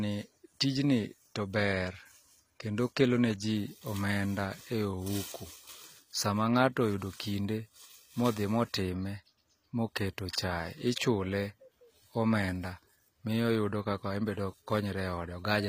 ni tijni to ber kendo okelone ji omenda e ohuku sama ng'ato oyudo kinde modhi motime moketo chae ichule omenda miyo oyudo kaka embe dokonyre e ode ogajre